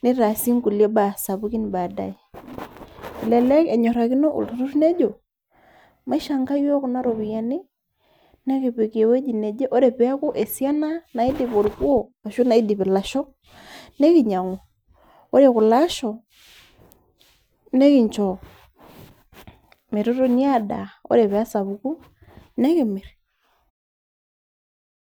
neitaasi inkulie baa sapukin badaye. Elelek olturur neijo, maishang'a iyiok kuna ropiani, nekipik ewueji naje, ore peaku esiana naidip olkuo arashu naidip ilashok, nekinyang'u. Ore kulo asho, nekincho metotoni adaa, ore pee esapuku nekimir, nekinterunye enkai